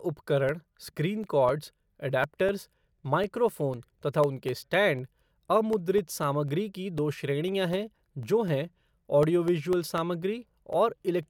उपकरण, screen cords, adapters, microphone तथा उनके स्टैंड, अमुद्रित सामग्री की दो श्रेणियाँ हैं जो हैं, ऑडियो विज़ुअल सामग्री और